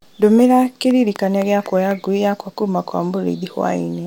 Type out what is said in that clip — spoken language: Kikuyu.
ndũmĩra kĩririkania gĩa kũoya ngui yakwa kuma kwa mũrĩithi hwaĩ-inĩ